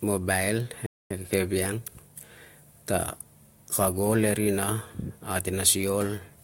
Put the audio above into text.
mobile e keviang ta kag ol e rina. A kate nas ni ol,